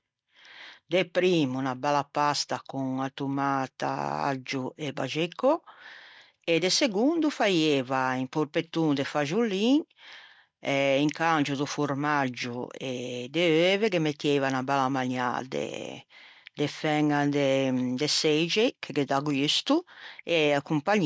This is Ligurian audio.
De primmo 'na bella pasta con tomâta aggio e baxeicô e de segondo faieiva un porpetton de faxolin in cangio do formaggio e de euve ghe mettieiva unna bella magnâ de fæña de çeixai che ghe dà gusto e accompagneiva